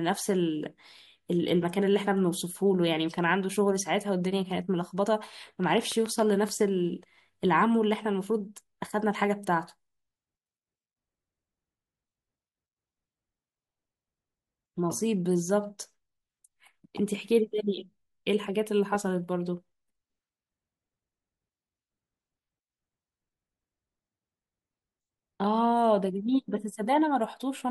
لنفس ال... ال- المكان اللي احنا بنوصفه له يعني وكان عنده شغل ساعتها والدنيا كانت ملخبطة فما عرفش يوصل لنفس ال... العمو اللي احنا المفروض اخدنا الحاجة بتاعته نصيب بالظبط انتي احكي لي تاني ايه الحاجات اللي حصلت برضو اه ده جميل بس صدقني انا ما رحتوش وانا